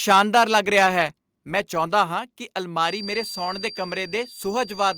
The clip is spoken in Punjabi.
ਸ਼ਾਨਦਾਰ ਲੱਗ ਰਿਹਾ ਹੈ! ਮੈਂ ਚਾਹੁੰਦਾ ਹਾਂ ਕਿ ਅਲਮਾਰੀ ਮੇਰੇ ਸੌਣ ਦੇ ਕਮਰੇ ਦੇ ਸੁਹਜਵਾਦ ਨਾਲ